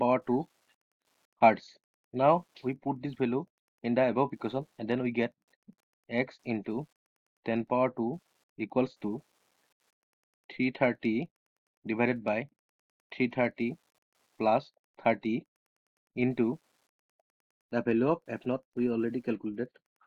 power 2 hertz. Now we put this value in the above equation and then we get x into 10 power 2 equals to 330 divided by 330 plus 30 into the value of f naught we already calculated